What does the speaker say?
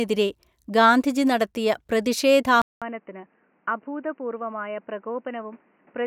ഗാന്ധിജി നടത്തിയ പ്രതിഷേധാഹ്വാനത്തിന് അഭൂതപൂര്‍വമായ പ്രകോപനവും